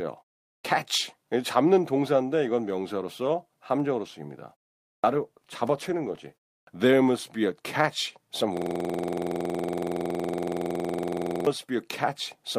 catch. 잡는 동사인데 이건 명사로서 함정으로 쓰입니다. 나를 잡아채는 거지. There must be a catch somewhere. must be a catch